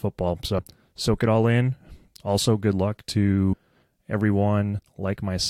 football. So soak it all in. Also, good luck to everyone like myself